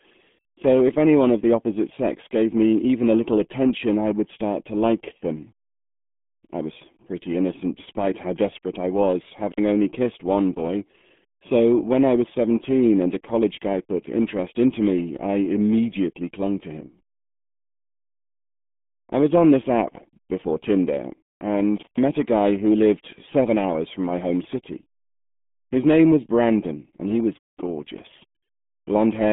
So if anyone of the opposite sex gave me even a little attention, I would start to like them. I was pretty innocent despite how desperate I was, having only kissed one boy. So when I was seventeen and a college guy put interest into me, I immediately clung to him. I was on this app before Tinder, and met a guy who lived seven hours from my home city. His name was Brandon, and he was gorgeous. Blonde